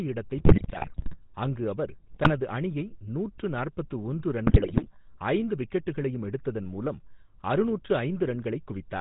இடத்தை பிடித்தார், அங்கு அவர் தனது அணியை நூற்று நாற்பத்து ஒன்று ரன்ளையும் ஐந்து விக்கெட்டுகளையும் எடுத்ததன் மூலம் அறுநூற்று ஐந்து ரன்களை குவித்தார்.